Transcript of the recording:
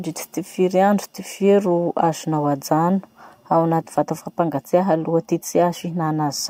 Mandritsy ty firy andro ty fia ro azonao ajano ao anaty vata fampangatsiaha aloha ty tsy azo hihinana azy